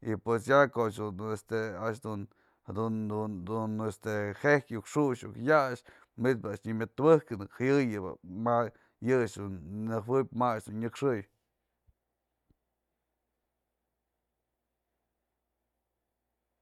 y pues ya ko'o este a'ax este dun dun dun jeijk iuk xu'ux ya'axë manit a'ax nyamëd tubëkënë jëyëbë ma yë a'ax dun nëjuëb ma a'ax dun nyëkxän.